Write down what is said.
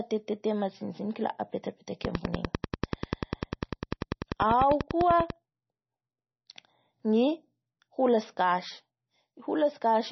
tetetena majinijijky la apetapetaky ambony egny, ao koa ny hoasy gasy i holatsy gasy